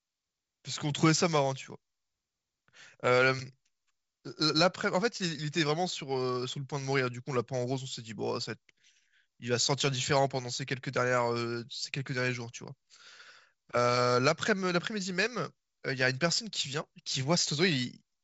parce qu'on trouvait ça marrant, tu vois. Euh, L'après, en fait, il, il était vraiment sur, euh, sur le point de mourir. Du coup, on l'a peint en rose, on s'est dit, bon, ça va être- il va se sentir différent pendant ces quelques dernières, euh, ces quelques derniers jours, tu vois. Euh, l'après- l'après-midi même, euh, il y a une personne qui vient, qui voit cet oiseau, il